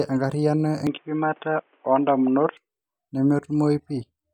enkariano ekipimata oondamunot nemetumoi pii